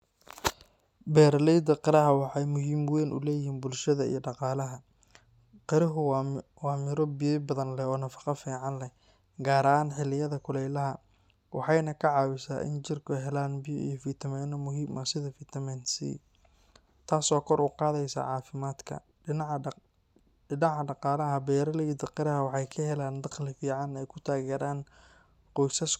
Beeralayda qiraha waxay muhiim u yihiin bulshada iyo dhaqaalaha. Qiruhu waa midho biyo badan leh oo nafaqo fiican leh, gaar ahaan xilliyada kuleylaha, waxayna ka caawisaa in jidhku helaan biyo iyo fiitamiinno muhiim ah sida Vitamin C, taasoo kor u qaadaysa caafimaadka. Dhinaca dhaqaalaha, beeralayda qiraha waxay ka helaan dakhli fiican oo ay ku taageeraan qoysaskooda